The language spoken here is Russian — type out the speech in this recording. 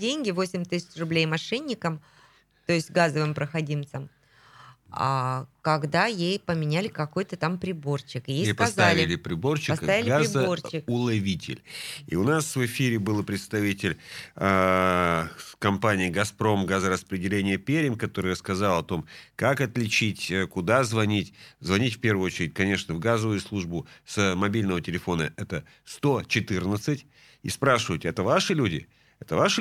деньги, 8 тысяч рублей мошенникам, то есть газовым проходимцам а, когда ей поменяли какой-то там приборчик. И ей, ей сказали, поставили приборчик, поставили газоуловитель. Приборчик. И у нас в эфире был представитель э, компании «Газпром» газораспределение Перим, который рассказал о том, как отличить, э, куда звонить. Звонить в первую очередь, конечно, в газовую службу с мобильного телефона. Это 114. И спрашивать, это ваши люди? Это ваши